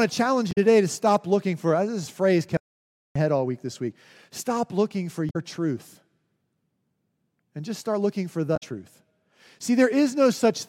to challenge today to stop looking for, this phrase kept head all week this week. Stop looking for truth and just start looking for the truth. See, there is no such